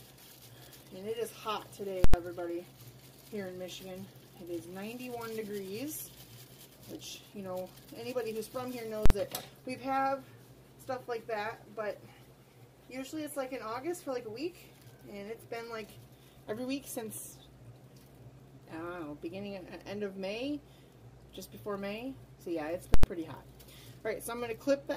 And it is hot today, everybody, here in Michigan. It is 91 degrees, which, you know, anybody who's from here knows that we have stuff like that, but usually it's like in August for like a week, and it's been like every week since, I don't know, beginning, uh, end of May, just before May. So yeah, it's been pretty hot. All right, so I'm going to clip the